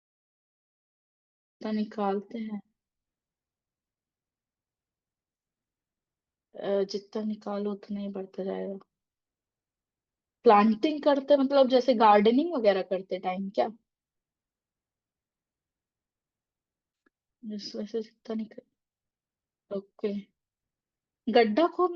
अ, जितना निकालते हैं अ, जितना निकालो उतना ही बढ़ता जाएगा प्लांटिंग करते मतलब जैसे गार्डनिंग वगैरह करते टाइम क्या जिस वजह से जितना निकाल ओके गड्ढा खोदना